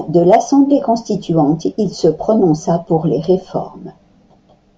de l'Assemblée constituante, il se prononça pour les réformes.